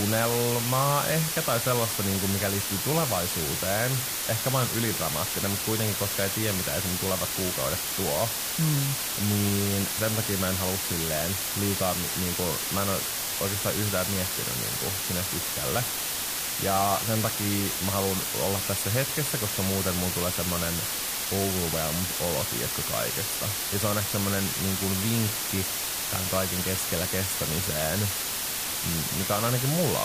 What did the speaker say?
unelmaa ehkä tai sellaista, niin kuin mikä liittyy tulevaisuuteen. Ehkä mä oon ylidramaattinen, mutta kuitenkin, koska ei tiedä, mitä esimerkiksi tulevat kuukaudet tuo, mm. niin sen takia mä en halua silleen liikaa, niin kuin, mä en ole oikeastaan yhtään miettinyt niin kuin sinne pitkälle. Ja sen takia mä haluan olla tässä hetkessä, koska muuten mulla tulee semmoinen overwhelmed olo, tiedätkö, kaikesta. Ja se on ehkä semmoinen niin kuin vinkki tämän kaiken keskellä kestämiseen, mm, mikä on ainakin mulla